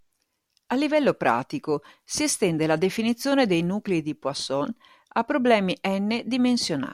A livello pratico, si estende la definizione dei nuclei di Poisson a problemi n-dimensionali.